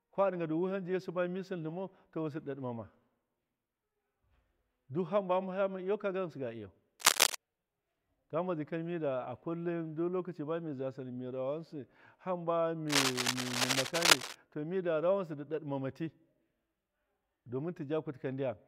kwa ɗɨnga du wiham joyi siba du mi sintlɨn mau to ghɨnsɨ dɨ ɗaɗɨma. du hamba hama iyauka ghɨnsɨ ga iyau to hamba zai jika mida a kullum du lokaci ba mi za a sall mi rawa ghɨnsɨ hamba mi mɨma kani to mida rawa ghɨnsɨ dɨ ɗaɗɨma ti. domin tija kutɨka ndyam.